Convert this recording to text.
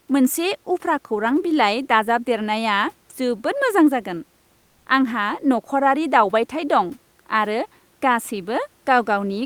मोनसे उफ्रा खौरां बिलाइ दाजाबदेरनाया जोबोद मोजां जागोन। आंहा नखरारि दावबायथाय दं, आरो गासैबो गाव गावनि